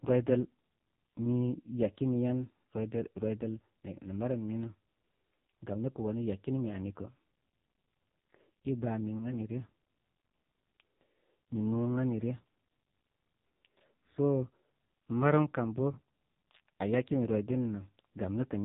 rwidəl mi yakimi yan rwide rwi dəl ne nə marəm minə. Gam nə kə wanu yakinimi ani kə. I gbami ən ani ryə, mi u ən ani ryə. So marəm kam bə aa yakimi rwidini nə gam nə kə